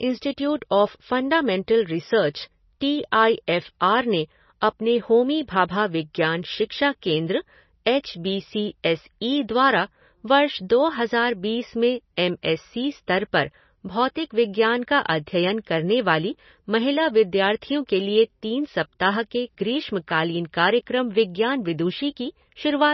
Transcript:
institute of fundamental research T I F R ने अपने होमी भाभा विज्ञान शिक्षा केंद्र H B C S E द्वारा वर्ष दो हज़ार बीस में एम एस सी स्तर पर भौतिक विज्ञान का अध्ययन करने वाली महिला विद्यार्थियो के लिए तीन सप्ताह के ग्रीष्मकालीन कार्यक्रम विज्ञान विदूषी की शुरूआत